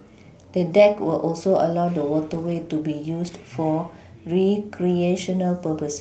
the deck will also allow the waterway to be used for recreational purposes